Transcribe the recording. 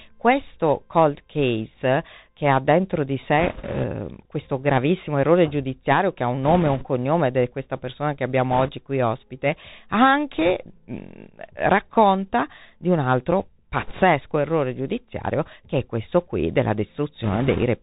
questo cold case che ha dentro di sé eh, questo gravissimo errore giudiziario che ha un nome e un cognome di questa persona che abbiamo oggi qui ospite anche mh, mm, racconta di un altro pazzesco errore giudiziario che è questo qui della distruzione dei